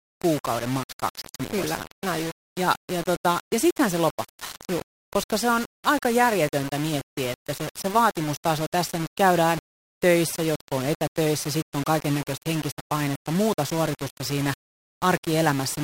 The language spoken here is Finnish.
kuukauden maks kakseksi, niin Kyllä, sanoa. näin just. Ja, ja, tota, ja sittenhän se lopahtaa. Juu. Koska se on aika järjetöntä miettiä, että se, se vaatimustaso, tässä nyt käydään töissä, jotka on etätöissä, sitten on kaiken näköistä henkistä painetta, muuta suoritusta siinä arkielämässä,